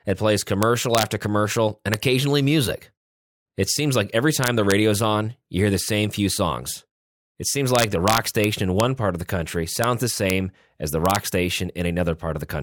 It plays commercial after commercial and occasionally music. It seems like every time the radio's on, you hear the same few songs. It seems like the rock station in one part of the country sounds the same as the rock station in another part of the